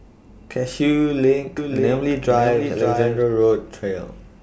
Cashew LINK Namly Drive Alexandra Road Trail